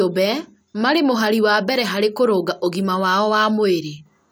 kĩũmbe marĩ mũhari wa mbere harĩ kũrũnga ũgima wao wa mwĩrĩ